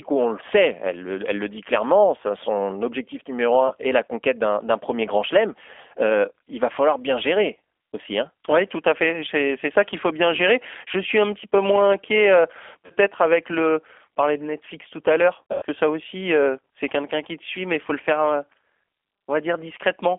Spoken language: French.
où on le sait, elle, le dit clairement, son objectif numéro un est la conquête d'un premier grand chelem, euh, il va falloir bien gérer Hein. Oui, tout à fait. C'est ça qu'il faut bien gérer. Je suis un petit peu moins inquiet, euh, peut-être avec le. parler de Netflix tout à l'heure, parce que ça aussi, euh, c'est quelqu'un qui te suit, mais il faut le faire. Euh, on va dire discrètement.